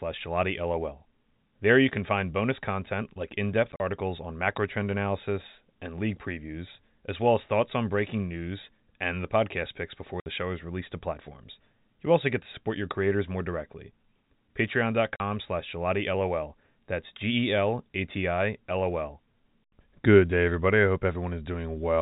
slash LOL. There you can find bonus content like in-depth articles on macro trend analysis and league previews, as well as thoughts on breaking news and the podcast picks before the show is released to platforms. You also get to support your creators more directly. Patreon.com slash LOL. That's G-E-L-A-T-I-L-O-L. Good day, everybody. I hope everyone is doing